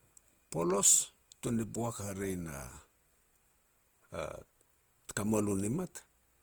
Polos tuan ni boak hare na-a te ka me moa lo ni mat,